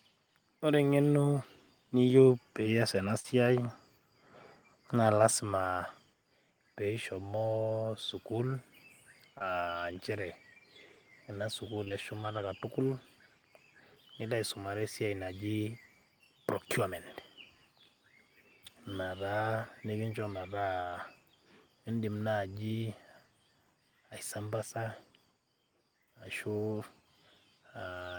ore engeno niyieu pias ena siai naa lasima peishomo sukuul ,aa nchere enda sukul eshumata katukul , nilo aisumare esiai naji procurement .ina taa nikincho metaa indim naji aisambasa ashu